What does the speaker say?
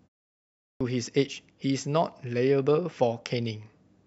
to his age he is not liable for caning